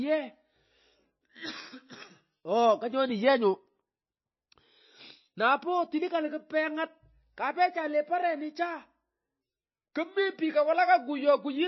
yee kurogh ooh nganyoni yee nyu ngututa ng’ulyan napo tini kaluku penga karecha le parenicha kni piko walaka kugekwiyi